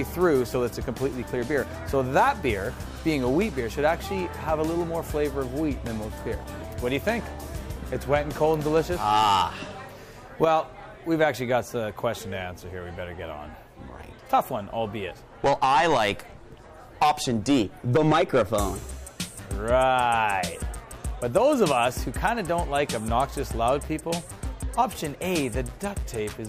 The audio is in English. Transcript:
through so it's a completely clear beer. So that beer, being a wheat beer, should actually have a little more flavor of wheat than most beer. What do you think? It's wet and cold and delicious? Ah. Well, we've actually got the question to answer here we better get on. Right. Tough one, albeit. Well, I like option D, the microphone. Right. But those of us who kind of don't like obnoxious, loud people, option A, the duct tape, is